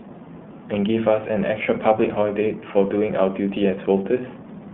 and give us an extra public holiday for doing our duty as voters